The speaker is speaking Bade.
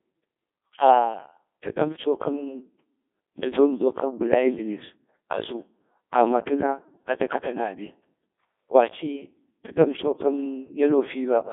a adhatkuwan kan blindness azu amma tana atakata nabe kwaci tətamco kan yellow fever